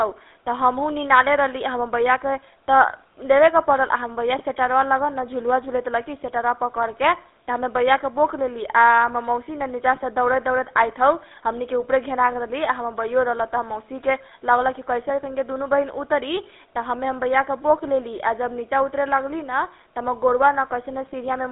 हौ त हमहु निनाले रहली आ हमर बैयाके त लेबेके परल आ हमर बैया सेटरवा लगन न झुलुवा झुलाइत रहल सेटरवा पकरके त हमे वैया के बोक लेली आ हमर मौसी न निचासे दौरैत दैरैत आइत हौ हमनी के उपरे घेरा गेल रहलि आ हमर बाइया रहल त हमर मौसि के लागल की कैसे येकनी के दुनु बहिन उतरी त हमे हमर बैया के बोक लेलि आ जब निचा उतरे लगली न त हमर गोरवा न कैसेन सिरिया मे